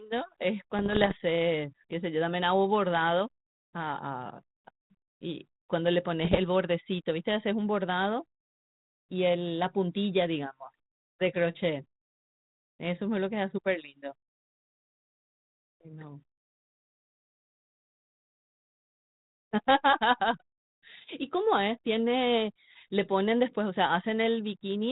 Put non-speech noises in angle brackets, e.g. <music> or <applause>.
lindo es cuando le haces, qué sé yo, también hago bordado a, a- y cuando le pones el bordecito, ¿viste? Haces un bordado y el, la puntilla, digamos, de crochet. Eso me lo queda súper lindo. No. <laughs> ¿Y cómo es? Tiene, le ponen después, o sea, hacen el bikini